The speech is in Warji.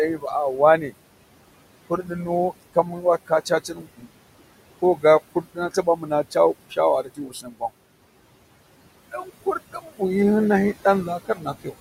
dahyi va a'a wane kurdin nu wa kam wa canu ko ga kurdina caba muna ca shawari ti wulthin gwan ɗin kurdin bu hyi nahi danza kar hyina khiya